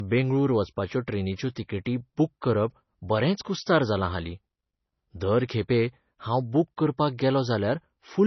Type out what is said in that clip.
बेंगळूर वचपाच्यो ट्रेनीच्यो तिकेटी बूक करप बरेंच कुस्तार जालां हालीं. दर खेपे हांव बूक करपाक गेलों जाल्यार फुल्ल